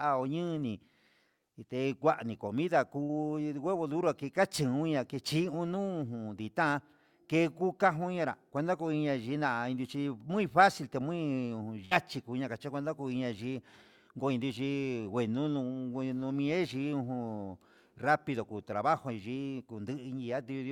oñuni ité nguani comida akuu huevo duro kikachun ña keun nuu, nuu ditá ke kuka nguña'a yenrá kuenta ko ina yiná aundichí muy facil te muy chachí kuña achi kuenta nguña yaiyi ngue nunu ino'o me'e chi ujun rapido ku trabajo yii kundude atiu